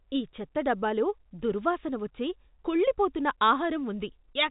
ఈ చెత్త డబ్బాలో దుర్వాసన వచ్చే కుళ్ళిపోతున్న ఆహారం ఉంది,